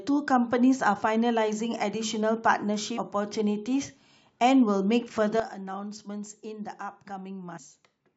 two companies are finalising additional partnership opportunities and will make further announcements in the upcoming months